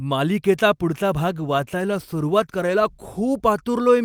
मालिकेचा पुढचा भाग वाचायला सुरुवात करायला खूप आतुरलोय